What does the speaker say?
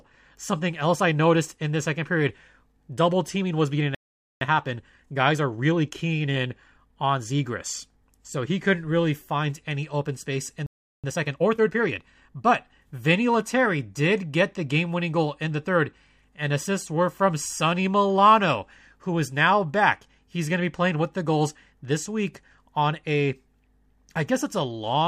something else I noticed in the second period, double teaming was beginning to happen. Guys are really keen in on Zegras. So he couldn't really find any open space in the second or third period. But Vinni Lettieri did get the game winning goal in the third, and assists were from Sonny Milano, who is now back. He's going to be playing with the Gulls this week on a, I guess it's a long